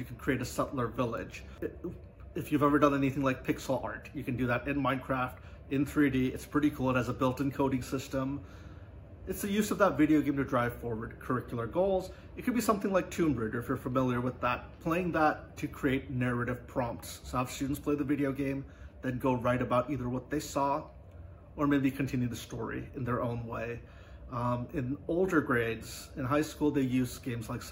you can create a settler village. If you've ever done anything like pixel art, you can do that in Minecraft in 3D. It's pretty cool. It has a built-in coding system. It's the use of that video game to drive forward curricular goals. It could be something like Tomb Raider if you're familiar with that, playing that to create narrative prompts. So have students play the video game, then go write about either what they saw or maybe continue the story in their own way. Um, in older grades, in high school, they use games like